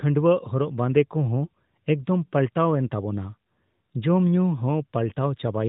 ᱠᱷᱟᱹᱰᱣᱟᱹᱜ ᱦᱚᱨᱚᱜ ᱵᱟᱸᱫᱮ ᱠᱚᱦᱚᱸ ᱮᱠᱫᱚᱢ ᱯᱟᱞᱴᱟᱣ ᱮᱱᱛᱟᱵᱚᱱᱟ ᱾ ᱡᱚᱢ ᱧᱩ ᱦᱚᱸ ᱯᱟᱞᱴᱟᱣ ᱪᱟᱵᱟᱭᱮᱱ